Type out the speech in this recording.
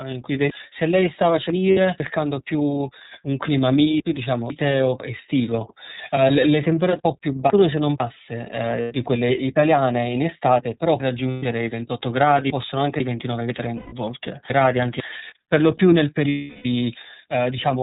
eh, in cui venire. Se lei stava cercando più un clima mite o più, diciamo, estivo, eh, le, le temperature sono un po' più basse, di quelle italiane in estate, però possono anche raggiungere i 28 gradi, 29 gradi, anche i 30 volte, per lo più nel periodo di, eh, diciamo,